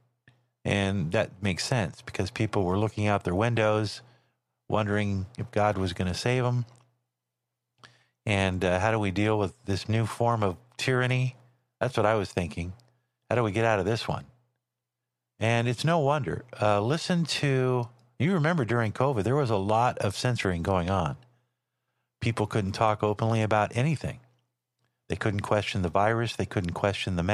And that makes sense because people were looking out their windows, wondering if God was going to save them. And uh, how do we deal with this new form of tyranny. That's what I was thinking. How do we get out of this one? And it's no wonder. Uh, listen to, you remember during COVID, there was a lot of censoring going on. People couldn't talk openly about anything. They couldn't question the virus, they couldn't question the